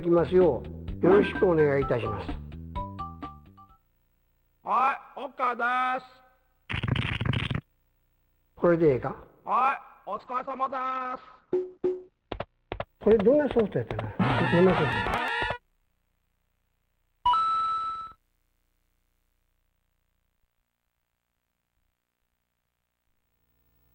きますようよろしくお願いいたしますはい岡ですこれでいいかはいお疲れ様ですこれどういうソフトやったなどんなソフト